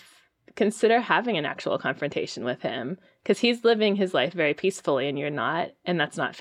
consider having an actual confrontation with him because he's living his life very peacefully and you're not, and that's not